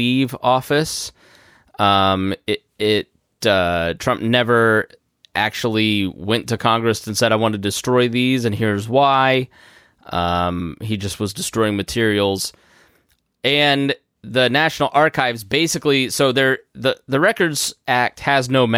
leave office. Um, it, it uh, Trump never actually went to Congress and said, I want to destroy these, and here's why. Um, he just was destroying materials. And the National Archives basically, so the, the Records Act has no